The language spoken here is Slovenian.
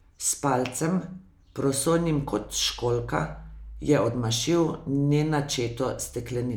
S palcem, prosojnim kot školjka, je odmašil nenačeto steklenico.